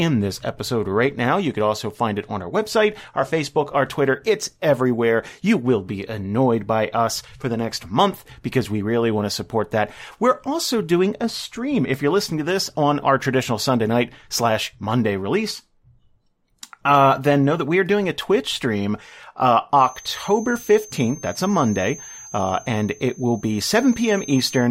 in this episode right now. You could also find it on our website, our Facebook, our Twitter. It's everywhere. You will be annoyed by us for the next month because we really want to support that. We're also doing a stream. If you're listening to this on our traditional Sunday night slash Monday release, uh, then know that we are doing a Twitch stream uh, October 15th. That's a Monday. Uh, and it will be 7 p.m. Eastern,